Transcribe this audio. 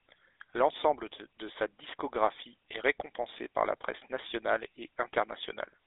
L’ensemble de sa discographie est récompensée par la presse nationale et internationale.